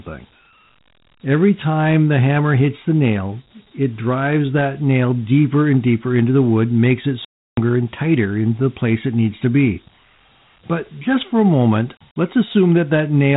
something. Every time the hammer hits the nail, it drives that nail deeper and deeper into the wood, makes it stronger and tighter into the place it needs to be. But just for a moment, let's assume that that nail